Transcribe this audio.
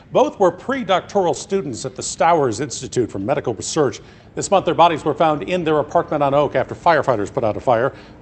both were pre-doctoral students at the Stowers Institute for Medical Research. This month, their bodies were found in their apartment on Oak after firefighters put out a fire.